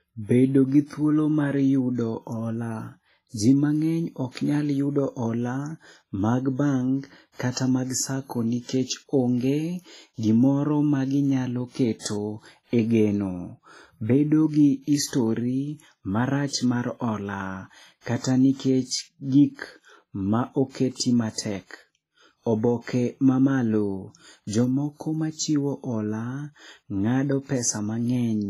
Bedo gi thuolo mar yudo hola. Ji mang'eny ok nyal yudo hola mag bank kata mag sacco nikech nikech onge gimoro maginyalo keto e geno. Bedo gi history marach mar hola. Kata nikech gik ma oketi matek. Oboke mamalo. Jomoko machiwo hola ng'ado pesa mang'eny